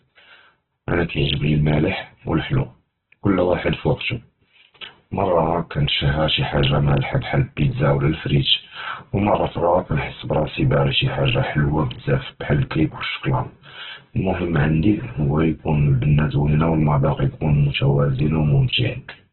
אָנָא קִיְעַגְ'בְנִי הַמַּאלַח וְהַחְלוּ, כּּול וַחַד פוֹקְתוּ, מַרַה עָד קִנְתְשַהּ שִי חַאגָה מַאלַח בְּחַל הַבִּיתְצָה וְלָא הַפְרִית, וּמַרַה אֻחְרָא קִנְחַס בְרַאסִי בַּאגִי שִי חַאגָה חְלוּה בְזַאפ בְּחַל הַקִּיק וְהַשּׁוֹקּוֹלַאט, הַמֻּهِם עַנְדִי הוּוּ יִקּוּן הַבַּנָּה זְווִינָה וְהַמַּדַאקוּ מְתַווַזְן וּמְמַנְתַע.